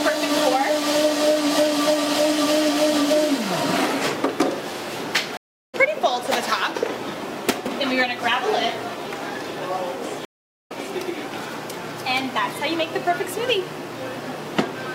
we are going to gravel it. And that's how you make the perfect smoothie.